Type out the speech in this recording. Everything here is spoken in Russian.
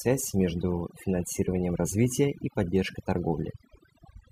между финансированием развития и поддержкой торговли.